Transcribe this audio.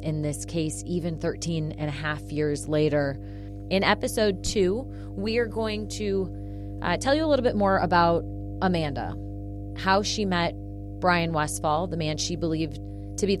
in this case, even 13 and a half years later. In episode two, we are going to uh, tell you a little bit more about Amanda, how she met Brian Westfall, the man she believed to be the